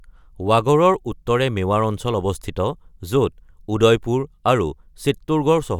বাগডৰ উত্তৰে মেৱাৰ অঞ্চল অৱস্থিত, য’ত উদয়পুৰ আৰু চিত্তোৰগড়